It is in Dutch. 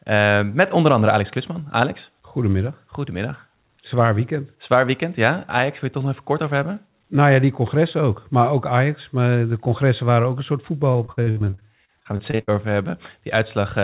Eh, met onder andere Alex Klusman. Alex. Goedemiddag. Goedemiddag. Zwaar weekend. Zwaar weekend, ja. Ajax, wil je toch nog even kort over hebben? Nou ja, die congressen ook. Maar ook Ajax. Maar de congressen waren ook een soort voetbal op een gegeven moment gaan we het zeker over hebben. Die uitslag eh,